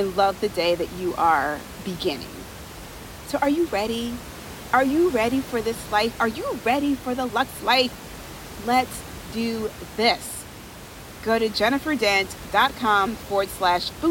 and love the day that you are beginning. So are you ready? Are you ready for this life? Are you ready for the Lux life? Let's do this. Go to jenniferdent.com forward slash